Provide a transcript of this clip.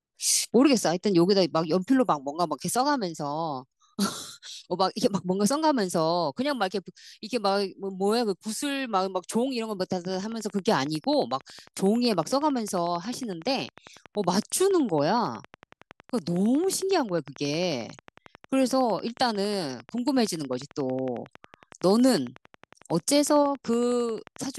모르겠어. 하여튼 여기다 막 연필로 막 뭔가 막 이렇게 써가면서, 어, 막 이렇게 막 뭔가 써가면서, 그냥 막 이렇게, 부- 이렇게 막, 뭐, 뭐야, 그 구슬 막, 막 종 이런 거막 하면서 그게 아니고, 막 종이에 막 써가면서 하시는데, 어, 맞추는 거야. 그 너무 신기한 거야, 그게. 그래서 일단은 궁금해지는 거지, 또. 너는 어째서 그